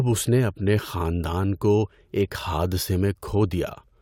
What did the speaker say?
اس نے اپنے خاندان کو ایک حادثے میں کھو دیا